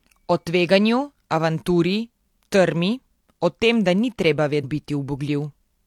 O tveganju, avanturi, trmi, o tem, da ni treba vedno biti ubogljiv.